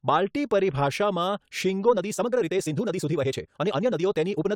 બાલ્ટી પરિભાષામાં, શિંગો નદી સમગ્ર રીતે સિંધુ નદી સુધી વહે છે, અને અન્ય નદીઓ તેની ઉપનદીઓ